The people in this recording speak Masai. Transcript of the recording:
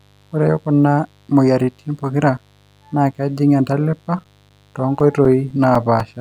kore kuna moyiaritin pokira naa kejing entalipa too nkoitoi naapasha